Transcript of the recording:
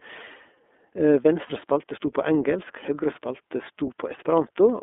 Venstre spalte stod på engelsk, høgre spalte stod på esperanto.